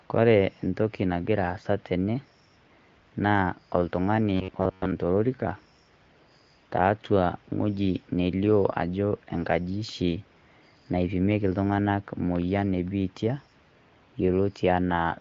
Ore entoki nagira aasa tene, na oltung'ani oton tolorika, taatua wueji nalio ajo nkaji oshi naipimieki iltung'anak moyian ebiitia, yioloti enaa